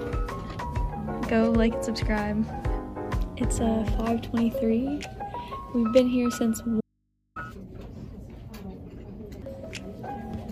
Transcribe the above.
Go like and subscribe. It's uh, 5.23. We've been here since 1.